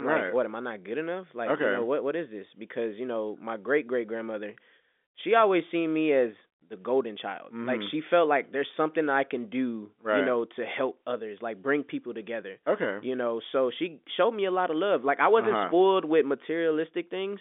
right. like, what? Am I not good enough? Like, okay. you know, what what is this? Because you know, my great great grandmother, she always seen me as the golden child. Mm-hmm. Like she felt like there's something I can do, right. you know, to help others, like bring people together. Okay. You know, so she showed me a lot of love. Like I wasn't uh-huh. spoiled with materialistic things.